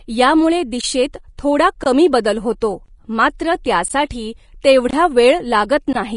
यामुळे दिशेत थोडा कमी बदल होतो, मात्र त्यासाठी तेव्हढा वेळ लागत नाही.